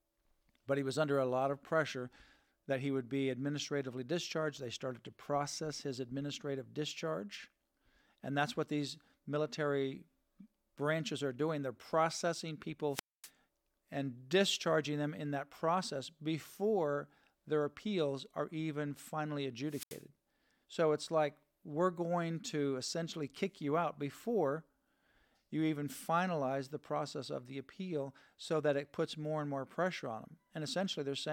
but he was under a lot of pressure that he would be administratively discharged. They started to process his administrative discharge, and that's what these military branches are doing. They're processing people and discharging them in that process before their appeals are even finally adjudicated. So it's like we're going to essentially kick you out before you even finalize the process of the appeal so that it puts more and more pressure on them. And essentially, they're saying,